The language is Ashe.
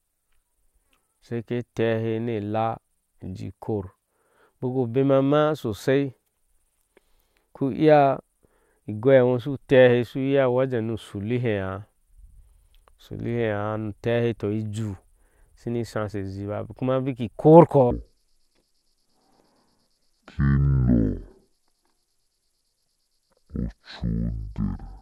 sheke tehhe ni daa nishi kor baku bema ma sosai igwe eŋo ushu tehhe ushu iya a wejen nu sulehe eaa nu tehi toh ijuu i shuni shasheh a zii ba kuma i bakiu ikorko iki noh ocu oder,